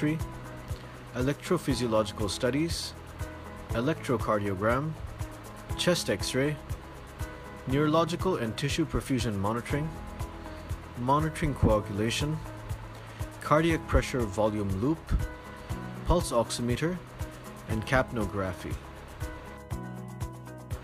electrophysiological studies, electrocardiogram, chest x-ray, neurological and tissue perfusion monitoring, monitoring coagulation, cardiac pressure volume loop, pulse oximeter, and capnography.